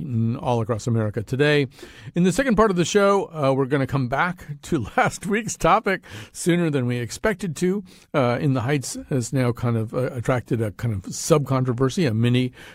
eaten all across America today. In the second part of the show, uh, we're going to come back to last week's topic sooner than we expected to. Uh, in the Heights has now kind of uh, attracted a kind of sub controversy, a mini